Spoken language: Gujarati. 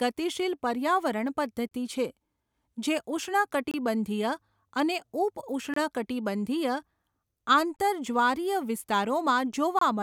ગતિશીલ પર્યાવરણ પદ્ધતિ છે, જે ઉષ્ણકટિબંધીય અને ઉપ ઉષ્ણકટિબંધીય આંતરજ્વારીય વિસ્તારોમાં જોવા